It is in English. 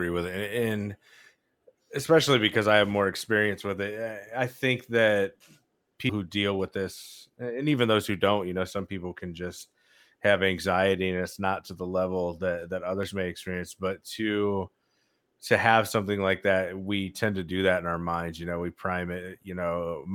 with it and especially because i have more experience with it i think that people who deal with this and even those who don't you know some people can just have anxiety and it's not to the level that that others may experience but to to have something like that, we tend to do that in our minds. You know, we prime it. You know, my